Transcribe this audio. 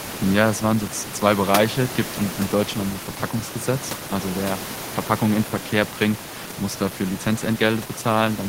Ja, es waren so zwei Bereiche. Es gibt in, in Deutschland ein Verpackungsgesetz. Also wer Verpackungen in Verkehr bringt, muss dafür Lizenzentgelte bezahlen, damit